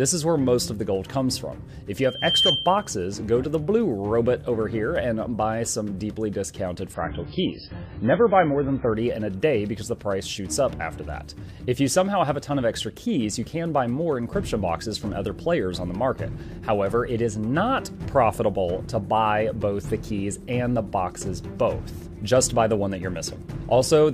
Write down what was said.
This is where most of the gold comes from. If you have extra boxes, go to the blue robot over here and buy some deeply discounted fractal keys. Never buy more than 30 in a day because the price shoots up after that. If you somehow have a ton of extra keys, you can buy more encryption boxes from other players on the market. However, it is not not profitable to buy both the keys and the boxes both. Just buy the one that you're missing. Also,